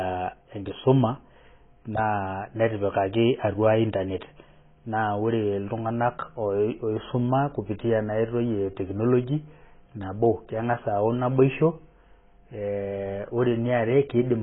enkisuma naa netipikaki atua intanet naa ore iltung'anak oisuma kupitia ena oitoi e teknoloji nabo; keng'asa ayau naboisho, ore eniare kidim